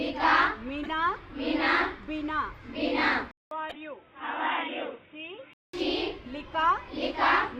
Lika. Mina. Mina. Bina. Bina. How are you? How are you? G. G. Lika. Lika.